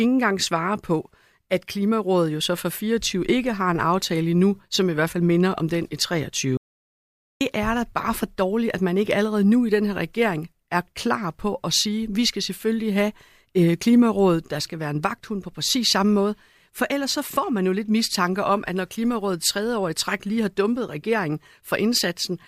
ikke engang svare på, at Klimarådet jo så for 24 ikke har en aftale endnu, som i hvert fald minder om den i 23. det er da bare for dårligt, at man ikke allerede nu i den her regering er klar på at sige, at vi skal selvfølgelig have Øh, Klimarådet, der skal være en vagthund på præcis samme måde. For ellers så får man jo lidt mistanke om, at når Klimarådet tredje år i træk lige har dumpet regeringen for indsatsen,